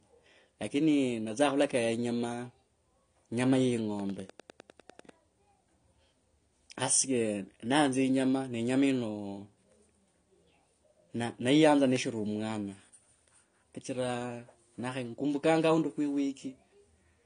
Lakini natsa khulakoya inyama, inyama ye ingombe. Asye nayanza yinyama, ne inyama yino nayjyanza neshiri. Mwana kachira nakha, ngumbukanga aundi khwi wiki